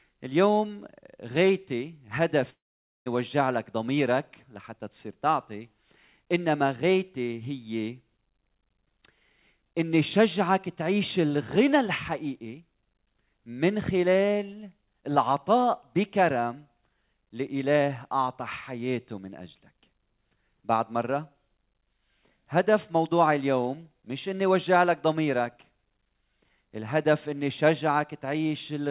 اليوم غايتي هدفي وجع لك ضميرك لحتى تصير تعطي انما غايتي هي اني شجعك تعيش الغنى الحقيقي من خلال العطاء بكرم لإله أعطى حياته من أجلك بعد مرة هدف موضوع اليوم مش إني وجع لك ضميرك الهدف إني شجعك تعيش